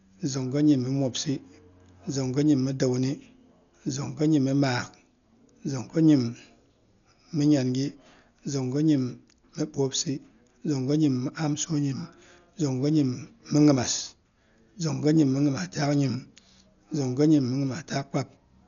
zongo nyim mi mwopsi, zongo nyim mi dauni, zongo nyim mi maak, zongo nyim mi nyangi, zongo nyim bwoopsi, zongo nyim mi amsonyim, zongo nyim mi nyimas, zongo nyim mi nyimas taak nyim, zongo nyim mi nyimas taak kpap,